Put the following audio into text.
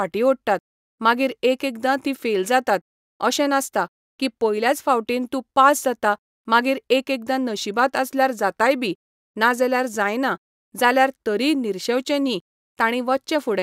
फाटी ओडटात मागीर एकएकदां तीं फेल जातात अशें नासता की पयल्याच फावटीन तूं पास जाता मागीर एक एकदां नशिबांत आसल्यार जाताय बी नाजाल्यार जायना जाल्यार तरीय निर्शेवचें न्ही तांणी वचचें फुडें